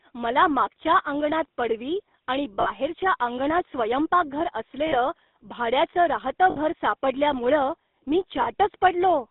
मला मागच्या अंगणात पडवी आणि बाहेरच्या अंगणात स्वयंपाकघर असलेलं भाड्याचं राहतं घर सापडल्यामुळं मी चाटच पडलो.